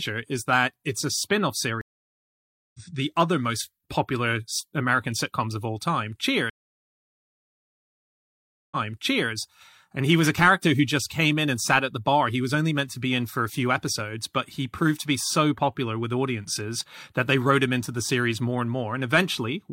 Frasier is that it's a spin-off series the other most popular American sitcoms of all time, Cheers. And he was a character who just came in and sat at the bar. He was only meant to be in for a few episodes, but he proved to be so popular with audiences that they wrote him into the series more and more. And eventually,